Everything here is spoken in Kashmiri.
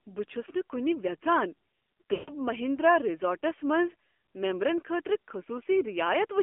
بہٕ چھس نہٕ کنہ ویژان کلب مہندرا ریزورٹس منٛز ممبرن خٲطرٕ خصوصی رعایت